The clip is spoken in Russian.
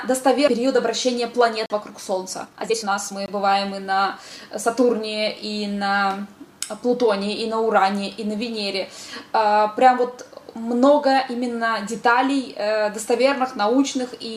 достоверных периода обращения планет вокруг Солнца. А здесь у нас мы бываем и на Сатурне, и на Плутоне, и на Уране, и на Венере. А, прям вот много именно деталей э, достоверных, научных, и